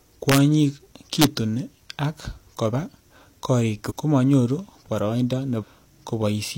kwonyik kituni ak kopa korik komanyoru poroindo nepo kopoishe